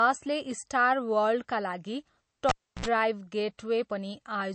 दासले स्टार वर्ल्डका लागि ड्राइभ गेटवे पनि